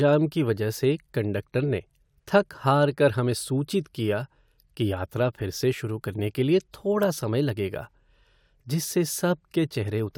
जाम की वजह से कंडक्टर ने थक-हारकर हमें सूचित किया कि यात्रा फ़िर से शुरू करने के लिए थोड़ा समय लगेगा जिससे सबके चेहरे उतर